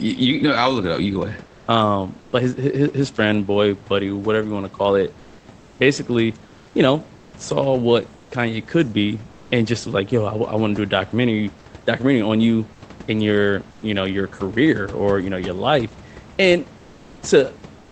you no, I'll look it up. You go ahead. Um, but his, his, his friend, boy, buddy, whatever you want to call it, basically, you know, saw what Kanye could be and just like, yo, I, I want to do a documentary documentary on you in your, you know, your career or you know your life, and to